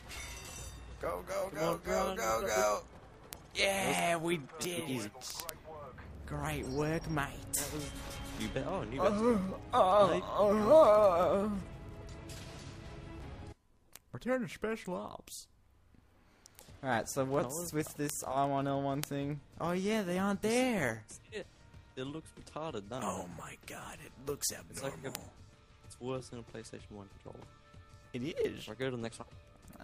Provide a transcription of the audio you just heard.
Go, go, go, on, go, go, go, go. Yeah, we did it. Great work, mate. new bet. Oh, new bet. Uh, uh, uh, uh, Return to special ops. Alright, so what's with this R1L1 thing? Oh yeah, they aren't there! It, it looks retarded, doesn't oh it? Oh my god, it looks abnormal. It's, like a, it's worse than a PlayStation 1 controller. It is. I go to the next one.